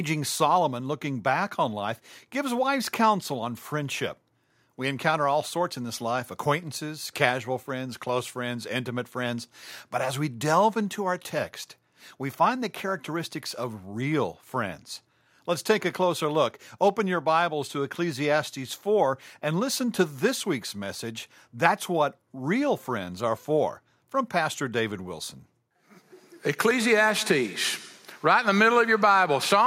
aging Solomon looking back on life gives wise counsel on friendship. We encounter all sorts in this life acquaintances, casual friends, close friends, intimate friends. But as we delve into our text, we find the characteristics of real friends. Let's take a closer look. Open your Bibles to Ecclesiastes 4 and listen to this week's message. That's what real friends are for, from Pastor David Wilson. Ecclesiastes right in the middle of your Bible. Psalm,